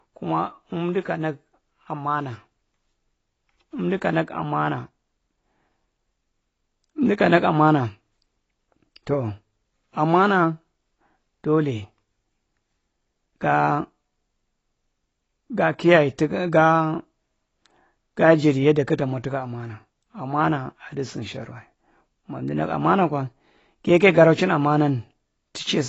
Kuma emdu kanag amaana tow amaanaa dole gaa gaa kiyaye tik gaa jadi yadda kugtamwa tuka amana amana adu sunsharwae magdu nak amana kwa giyeke garochin amanan tuche